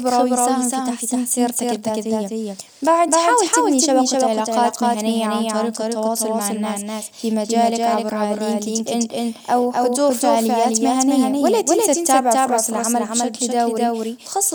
خبرة، ويساهم في تحسين سيرتك الذاتية، بعد حاول تبني شبكة علاقات مهنية، عن طريق مع الناس في مجالك عبر ليند إن أو حضور فعاليات مهنية، ولا تنسى تتابع فرص العمل بشكل دوري،